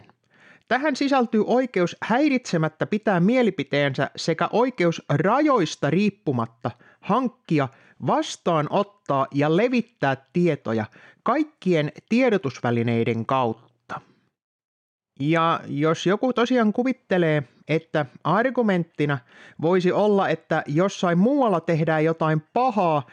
Tähän sisältyy oikeus häiritsemättä pitää mielipiteensä sekä oikeus rajoista riippumatta hankkia, vastaanottaa ja levittää tietoja kaikkien tiedotusvälineiden kautta. Ja jos joku tosiaan kuvittelee, että argumenttina voisi olla, että jossain muualla tehdään jotain pahaa,